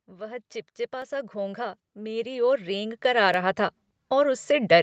वह चिपचिपा सा घोंघा मेरी ओर रेंग कर आ रहा था और उससे डर के